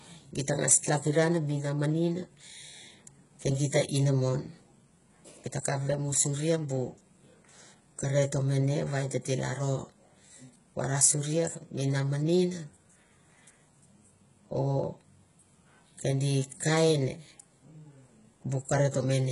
gita ngas tlakiran mi namanin kegit inamon gi ta kap vemusurie bu kareto mene va i tete lano vanasuria mi namanin o ke di kain bu kareto mene